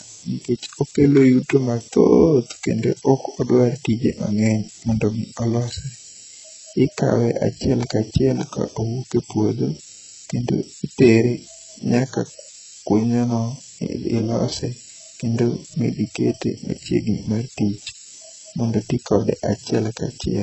nikech okelo yuto mathoth kendo ok odwar tije mangény mondo omi olosre. Ikawe a chiel ka achiel ka owuok e puodho, kendo itere nyaka ilose, kendo midhi kete machiegni mar tich, mondo oti kode achiel ka achiel.